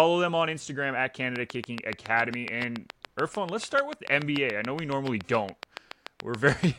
Follow them on Instagram at Canada Kicking Academy. And Irfan, let's start with NBA. I know we normally don't. We're very